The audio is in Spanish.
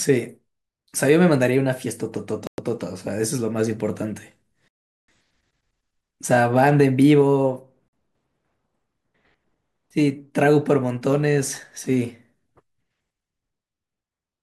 sí. O sea, yo me mandaría una fiesta totototota, o sea, eso es lo más importante. O sea, banda en vivo, Sí, trago por montones, sí,